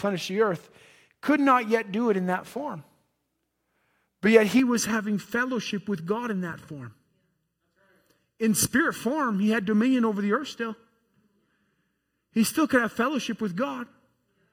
replenish the earth, could not yet do it in that form. But yet he was having fellowship with God in that form. In spirit form, he had dominion over the earth still. He still could have fellowship with God.